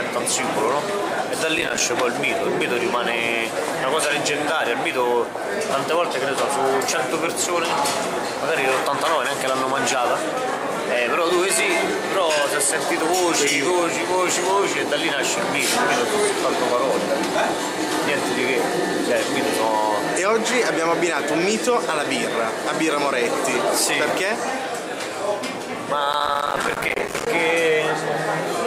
diventa un simbolo, no? E da lì nasce poi il mito, il mito rimane cosa leggendaria, il mito tante volte credo su 100 persone, magari 89 neanche l'hanno mangiata, eh, però dove sì, però si è sentito voci, voci, voci, voci e da lì nasce il mito, il mito sono soltanto parole, niente di che, cioè il mito sono... E oggi abbiamo abbinato un mito alla birra, a birra Moretti, sì. perché? Ma perché? Perché